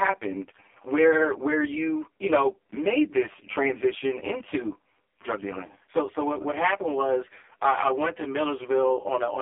happened? where where you you know made this transition into drug dealing. So so what, what happened was I, I, went to Millersville on a, on